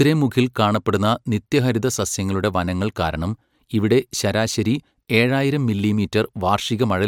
കുദ്രേമുഖിൽ കാണപ്പെടുന്ന നിത്യഹരിത സസ്യങ്ങളുടെ വനങ്ങൾ കാരണം, ഇവിടെ ശരാശരി ഏഴായിരം മില്ലിമീറ്റർ വാർഷിക മഴ